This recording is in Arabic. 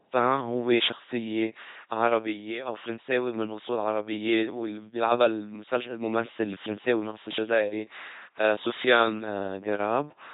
لوبان هو شخصية عربية أو فرنساوي من أصول عربية وبيلعبها الممثل الفرنساوي من أصل جزائري آه سفيان آه جراب